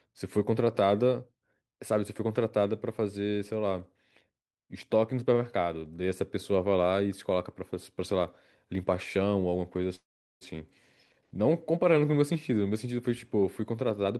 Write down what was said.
você foi contratada, sabe, você foi contratada para fazer, sei lá. estoque no supermercado. Daí essa pessoa vai lá e se coloca pra, fa- pra, sei lá, limpar chão ou alguma coisa assim. Não comparando com o meu sentido. O meu sentido foi, tipo, eu fui contratado